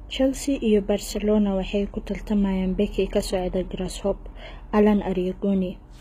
Chelsea iyo Barcelona waxay ku tartamayaan beki ka socda Grasshoppe, Alan Arigoni.